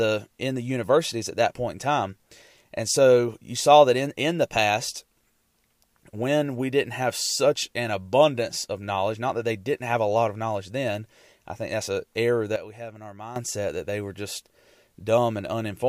the in the universities at that point in time. And so you saw that in, in the past, when we didn't have such an abundance of knowledge, not that they didn't have a lot of knowledge then, I think that's an error that we have in our mindset that they were just dumb and uninformed.